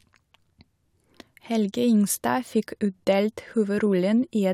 Helge Ingstad fikk utdelt hovedrollen i